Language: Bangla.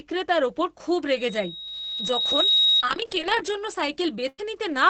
বিক্রেতার ওপর খুব রেগে যাই যখন আমি কেনার জন্য সাইকেল বেছে নিতে না